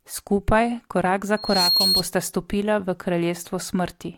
Skupaj, korak za korakom bosta stopila v kraljestvo smrti.